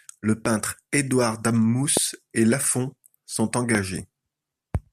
le peintre Édouard Dammousse et Lafont sont engagés.